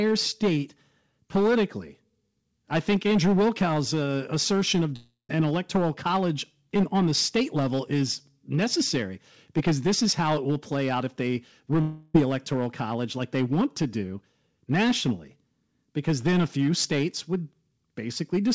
state politically. I think Andrew Wilkow's uh, assertion of an electoral college in on the state level is necessary because this is how it will play out if they remove the electoral college like they want to do nationally because then a few states would basically